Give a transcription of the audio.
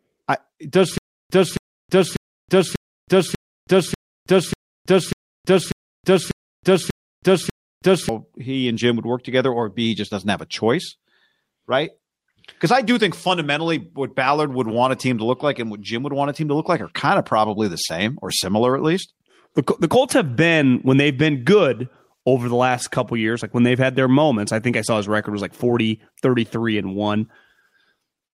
I, it does feel how he and Jim would work together, or B, he just doesn't have a choice, right? Because I do think fundamentally what Ballard would want a team to look like and what Jim would want a team to look like are kind of probably the same or similar at least. The, the Colts have been, when they've been good over the last couple years, like when they've had their moments, I think I saw his record was like 40, 33, and one.